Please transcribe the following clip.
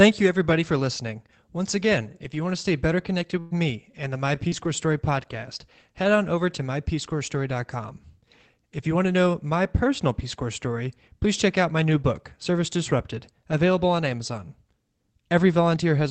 Thank you, everybody, for listening. Once again, if you want to stay better connected with me and the My Peace Corps Story podcast, head on over to mypeacecorpsstory.com. If you want to know my personal Peace Corps story, please check out my new book, Service Disrupted, available on Amazon. Every volunteer has